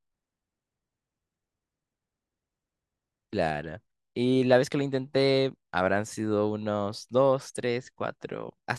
Claro. Y la vez que lo intenté, habrán sido unos dos, tres, cuatro, hasta